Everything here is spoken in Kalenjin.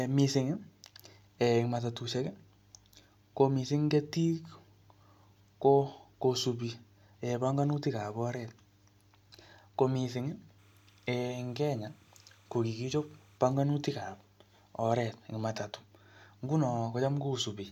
Missingi en matatushek ko mising ketik kosupi bongonutikab oret ko mising en Kenya kokikichop bongonutikab oret en matatu ngunon kocham kosupi